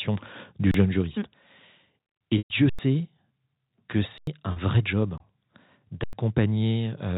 du jeune juriste. Mm. Et Dieu sait que c'est un vrai job d'accompagner euh,